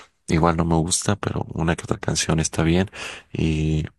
Igual no me gusta, pero una que otra canción está bien. Y